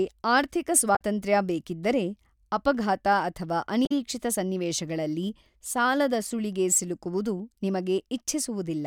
ಆರ್ಥಿಕ ಸ್ವಾತಂತ್ರ್ಯ ಬೇಕಿದ್ದರೆ, ಅಪಘಾತ ಅಥವಾ ಅನಿರೀಕ್ಷಿತ ಸನ್ನಿವೇಶಗಳಲ್ಲಿ ಸಾಲದ ಸುಳಿಗೆ ಸಿಲುಕುವುದು ನಿಮಗೆ ಇಚ್ಛಿಸುವುದಿಲ್ಲ.